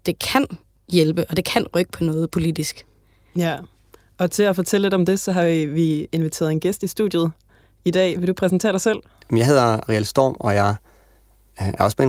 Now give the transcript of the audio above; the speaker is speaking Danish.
det kan hjælpe, og det kan rykke på noget politisk. Ja, og til at fortælle lidt om det, så har vi inviteret en gæst i studiet i dag. Vil du præsentere dig selv? Jeg hedder Riel Storm, og jeg øh, er også